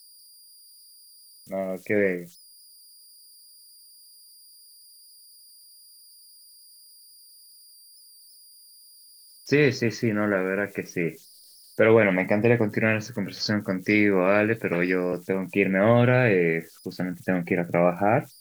No, qué bello. Sí, sí, sí, no, la verdad que sí. Pero bueno, me encantaría continuar esta conversación contigo, Ale, pero yo tengo que irme ahora, eh, justamente tengo que ir a trabajar.